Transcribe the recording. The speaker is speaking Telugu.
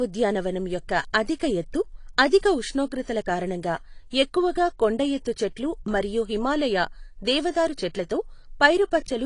ఉద్యానవనం యొక్క అధిక ఎత్తు, అధిక ఉష్ణోగ్రతల కారణంగా ఎక్కువగా కొండఎత్తు చెట్లు మరియు హిమాలయా దేవదారు చెట్లతో పైరుపచ్చలు